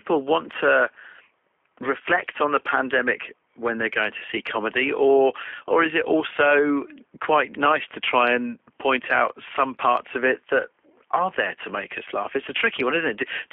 want to reflect on the pandemic when they're going to see comedy or or is it also quite nice to try and point out some parts of it that are there to make us laugh? It's a tricky one, isn't it? Do,